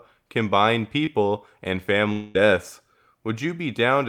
combined people, and family deaths. Would you be down